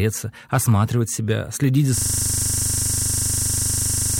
осматривать себя, следить за